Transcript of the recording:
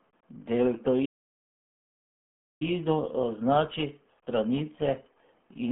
Deltoidu označi stranice